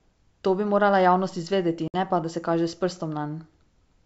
To bi morala javnost izvedeti, ne pa, da se kaže s prstom nanj.